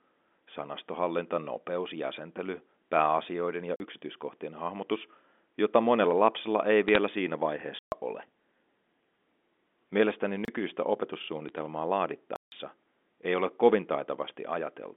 sanastohallinta, nopeus, jäsentely, pääasioiden ja yksityiskohtien hahmotus, jota monella lapsella ei vielä siinä vaiheessa ole. Mielestäni nykyistä opetussuunnitelmaa laadittaessa ei ole kovin taitavasti ajateltu,